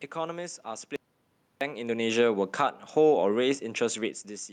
economist are split Bank Indonesia will cut hold or raise interest rates this